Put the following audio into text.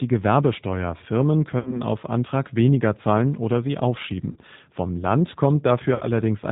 die Gewerbesteuer. Firmen können auf Antrag weniger zahlen oder sie aufschieben. Vom Land kommt dafür allerdings